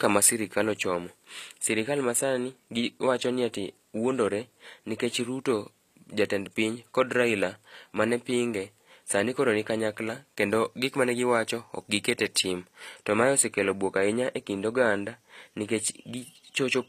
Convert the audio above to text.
kama sirikal ochomo. Sirikal masani giwacho ni ati wuondore nikech Ruto jatend piny kod Raila mane pinge, sani koro ni kanyakla kendo gik mane giwacho ok gikete tim. To ma osekelo bwok ahinya e kind oganda nikech gichocho